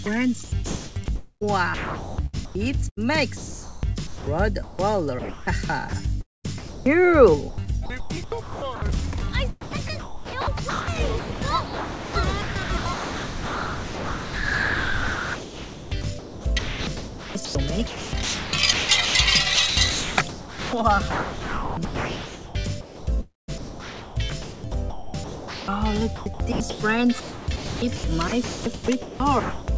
friends. Wow, it's Max, the road roller. Haha, cool. I said to stay away! Let's go, Max. Wow, nice. Oh, look at this, friends. It's my favorite car.